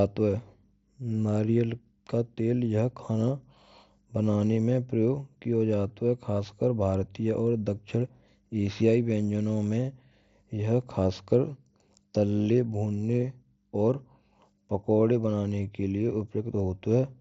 lato hay. Nariyal ka tel khana bnane mai prayog kiyo jaato hay. Khashkar bhartiyo aur dakshin esiyayi vyenjno mai yhah khash kar talne bhunne aur pakode bnane ke liye uparyuky hoat hay.